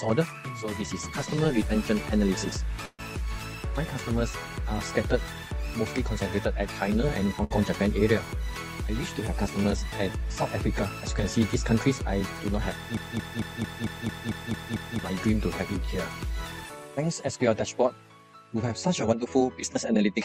order. So this is customer retention analysis. My customers are scattered, mostly concentrated at China and Hong Kong, Japan area. I used to have customers at South Africa. As you can see, these countries I do not have my dream to have it here. Thanks SQL Dashboard, we have such a wonderful business analytics